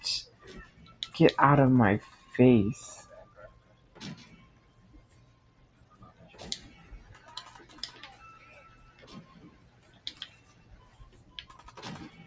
Get out of my face.